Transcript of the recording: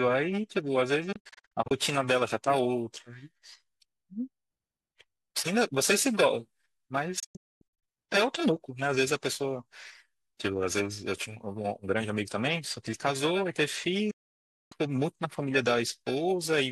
aí, tipo, às vezes a rotina dela já tá outra. Sim, ainda- vocês se gostam, mas é outro núcleo, né? Às vezes a pessoa, tipo, às vezes eu tinha um, um um grande amigo também, só que ele casou, aí teve filha, ficou muito na família da esposa e